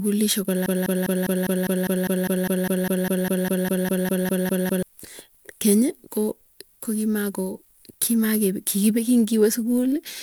sukulishek olatukul. keny kokimako kikiwe sukul